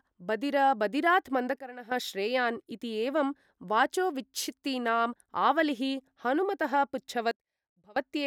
बदीर बदिरात् मन्दकर्णः श्रेयान् इति एवं वाचोविच्छित्तीनाम् आवलिः हनुमतः पुच्छवत् भवत्येव